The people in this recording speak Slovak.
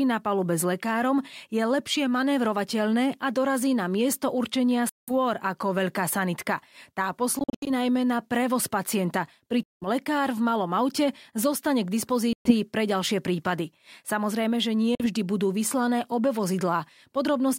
na palube s lekárom, je lepšie manévrovateľné a dorazí na miesto určenia skôr ako veľká sanitka. Tá poslúži najmä na prevoz pacienta, pričom lekár v malom aute zostane k dispozícii pre ďalšie prípady. Samozrejme, že nie vždy budú vyslané obe vozidlá. Podrobnosti